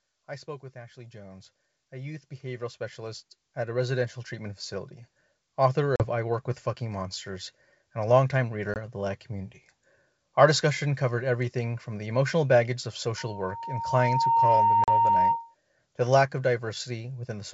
I spoke with Ashley Jones, a youth behavioral specialist at a residential treatment facility, author of I Work with Fucking Monsters, and a longtime reader of the Black community. Our discussion covered everything from the emotional baggage of social work and clients who call in the middle of the night to the lack of diversity within the